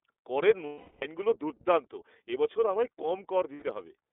করের আইনগুলো দুর্দান্ত! এবছর আমায় কম কর দিতে হবে!